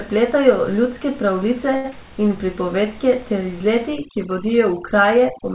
prepletajo ljudske pravljice in pripovedke ter izleti, ki vodijo v kraje, omenjene